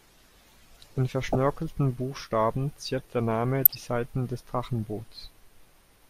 In verschnörkelten Buchstaben ziert der Name die Seiten des Drachenboots.